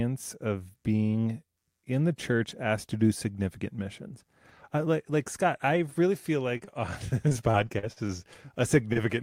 of being in the church asked to do significant missions. Uh, like like Scott, I really feel like this podcast is a significant